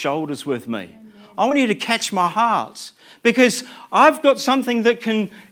shoulders with me. I want you to catch my heart because I've got something that can